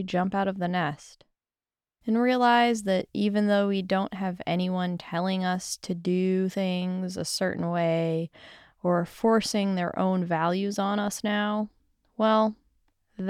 jump out of the nest and realize that even though we don't have anyone telling us to do things a certain way or forcing their own values on us now, well,